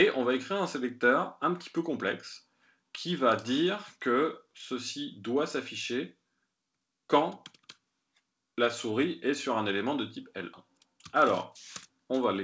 Et on va écrire un sélecteur un petit peu complexe qui va dire que ceci doit s'afficher quand la souris est sur un élément de type L1. Alors, on va